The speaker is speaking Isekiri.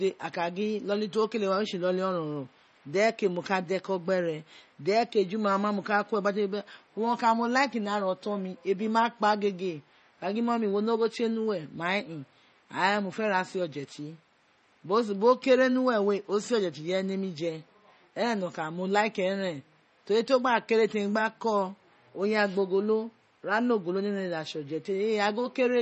ode aka gin iloli to wo kele wa ee tse iloli orounon dereke mo kaa deko agbe re dere ke ejo ma ma mo mo ka kue ba te be urun oka mo luke a ara oton mi ebi ma ka gege ku gi mummy wo ne ogho tse ni uwere mai in ain mo fe ra fe oje tie bokere mu were we o se o oje ti inege nemi je eghen mo like eghen temi to gba kere kere temi gba ka ko oya gba ogolo ra lo ogolo dene gba ogolo ra lo ogolo dene gba tse oje je e agin o kere